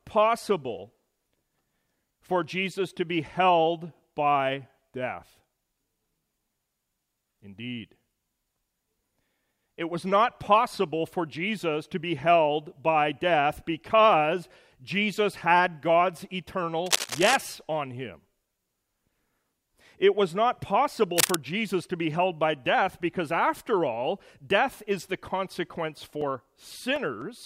possible for Jesus to be held by death. Indeed, it was not possible for Jesus to be held by death because Jesus had God's eternal yes on him. It was not possible for Jesus to be held by death because, after all, death is the consequence for sinners,